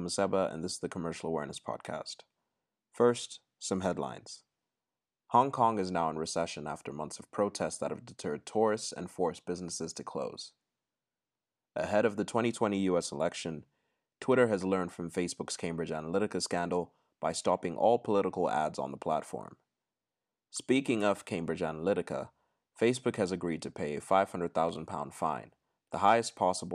Maseba, and this is the Commercial Awareness Podcast. First, some headlines. Hong Kong is now in recession after months of protests that have deterred tourists and forced businesses to close. Ahead of the 2020 US election, Twitter has learned from Facebook's Cambridge Analytica scandal by stopping all political ads on the platform. Speaking of Cambridge Analytica, Facebook has agreed to pay a £500,000 fine, the highest possible,